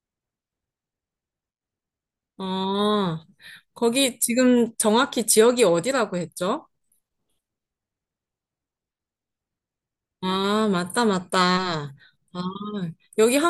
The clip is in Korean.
어, 거기 지금 정확히 지역이 어디라고 했죠? 아, 맞다, 맞다. 아, 여기